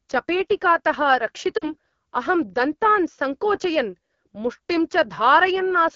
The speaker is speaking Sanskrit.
चपेटिकातः रक्षितुं अहं दन्तान् संकोचयन्, मुष्टिं च धारयन् आसम्।